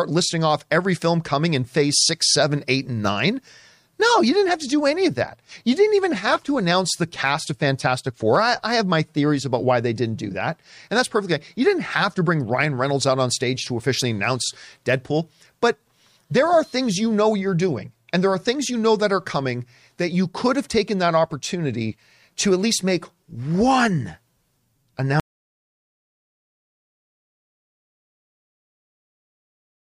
listing off every film coming in phase six, seven, eight, and nine. No, you didn't have to do any of that. You didn't even have to announce the cast of Fantastic Four. I, I have my theories about why they didn't do that, and that's perfectly. You didn't have to bring Ryan Reynolds out on stage to officially announce Deadpool, but there are things you know you're doing. And there are things you know that are coming that you could have taken that opportunity to at least make one announcement,